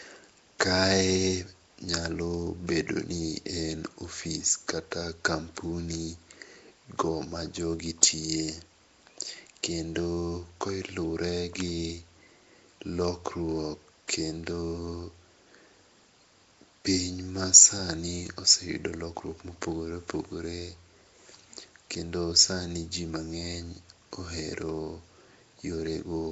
Kae nyalo bedo nien ofis kata kampuni go ma jogi tiye kendo kolure gi lokruok kendo piny masani ose yudo lokruok mopogore opogore kendo sani ji mang'eny ohero yorego